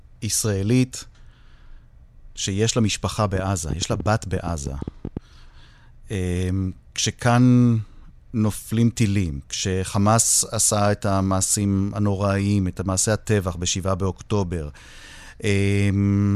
כישראלית שיש לה משפחה בעזה, יש לה בת בעזה, אמ, כשכאן נופלים טילים, כשחמאס עשה את המעשים הנוראיים, את מעשי הטבח ב-7 באוקטובר,